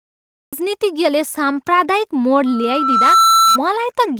राजनीतिज्ञले साम्प्रदायिक मोड ल्याइदिँदा मलाई त